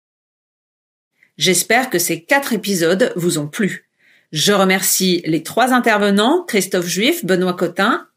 est terminé. J'espère que ces quatre épisodes vous ont plu. Je remercie les trois intervenants, Christophe Juif, Benoît Cotin